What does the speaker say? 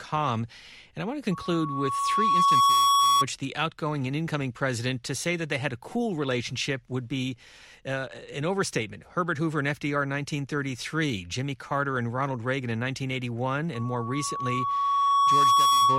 And I want to conclude with three instances in which the outgoing and incoming president to say that they had a cool relationship would be uh, an overstatement. Herbert Hoover and FDR in 1933, Jimmy Carter and Ronald Reagan in 1981, and more recently, George W. Bush